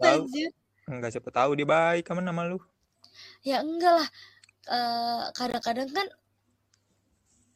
tahu. Enggak siapa tahu dia baik kan nama lu. Ya enggak lah. kadang eh, kadang-kadang kan